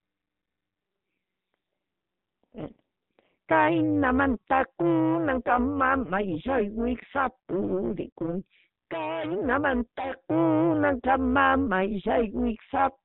Bueno kaynamanta Kunamanta mayllay wiksha purikun, kaynamanta kunankaman maylla wiksay